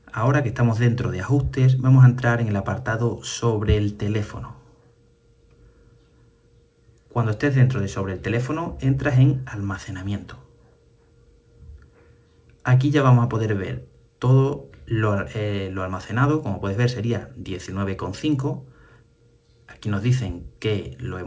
Ahora que estamos dentro de ajustes, vamos a entrar en el apartado sobre el teléfono. Cuando estés dentro de sobre el teléfono, entras en almacenamiento. Aquí ya vamos a poder ver todo lo, eh, almacenado, como puedes ver sería 19,5. Aquí nos dicen que lo